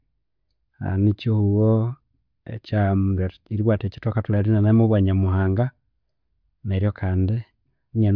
nikihugho ekya omundu eribugha athi akithoke atholhere enabyamu obwa nyamuhanga neryo kandi